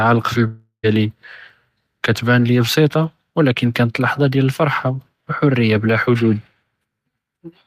עאלֶק פ־לבּאל דיאלי, כתבּאן לִיָא בסִיטה ולאכּן כאנת לַחְטַה דיאל אלפרחַה ואלחורִיה בּלא חודוד.